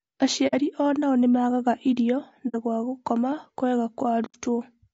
Aciari o-nao nĩ magaga irio gwa gũkoma kwega kwa arutwo.